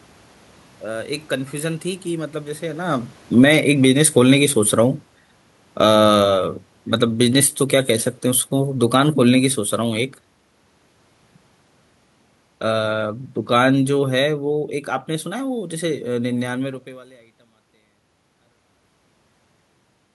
अ, एक कंफ्यूजन थी कि मतलब जैसे है ना मैं एक बिजनेस खोलने की सोच रहा हूँ अ, मतलब बिजनेस तो क्या कह सकते हैं उसको दुकान खोलने की सोच रहा हूँ एक अ, दुकान जो है वो एक आपने सुना है वो जैसे निन्यानवे रुपए वाले आइटम आते हैं हर हर सामान निन्यानवे रुपए का